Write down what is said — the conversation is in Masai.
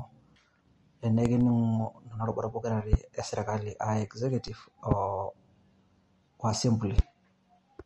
teneeku kening'o kuna rubat pokira are esirkali, ah executive o assembly.